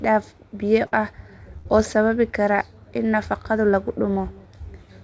dhaaf biyo ah oo sababi kara in nafaqadu laga lumo.